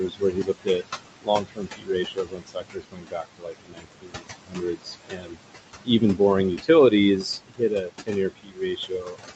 where he looked at long-term P ratios on sectors going back to like the 1900s and even boring utilities hit a 10-year P ratio of something